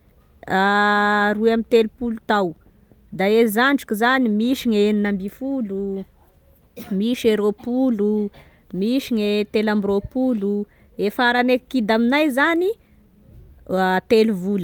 a roy amby telopolo tao, da e zandriko zany misy gne enina ambifolo, misy e roapolo, misy gne telo amby roapolo, e farane kidy aminay zany a- telo vola.